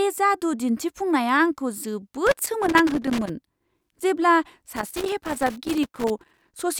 जादु दिन्थिफुंनाया आंखौ जोबोद सोमोनांहोदोंमोन, जेब्ला सासे हेफाजाबगिरिखौ ससे